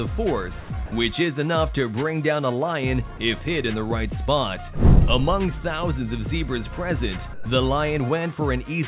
of force, which is enough to bring down a lion if hit in the right spot. Among thousands of zebras present, the lion went for an easy